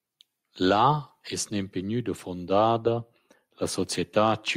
Là es nempe gnüda fundada la società